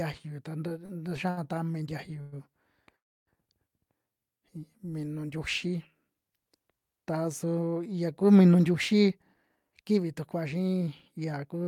ntiayu ta nta xia tami ntiayu, minu ntiuxi ta suu yaku minu ntiuxi kivi tukua xii ya ku